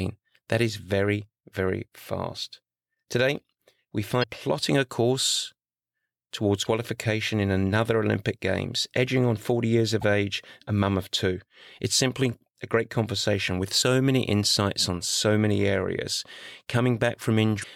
that is very, very fast. Today, we find plotting a course towards qualification in another Olympic Games, edging on 40 years of age, a mum of two. It's simply a great conversation with so many insights on so many areas. Coming back from injury,